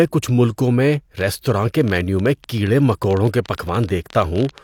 کچھ ملکوں میں ریستورانوں کے مینو میں کیڑے مکوڑوں کے پکوان دیکھتا ہوں